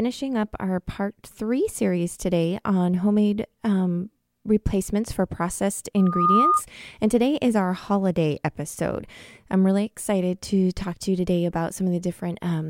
finishing up our part three series today on homemade um, replacements for processed ingredients. And today is our holiday episode. I'm really excited to talk to you today about some of the different um,